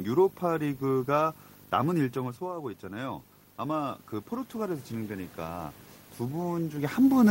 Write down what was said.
유로파리그가 남은 일정을 소화하고 있잖아요. 아마 그 포르투갈에서 진행되니까 두 분 중에 한 분은